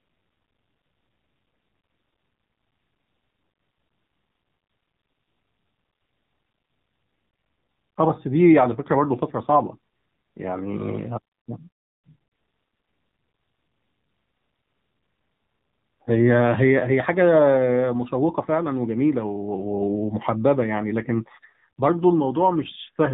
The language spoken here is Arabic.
اه بس دي على فكرة برضه فترة صعبة يعني هي هي هي حاجة مشوقة فعلا وجميلة و- ومحببة يعني لكن برضو الموضوع مش سهل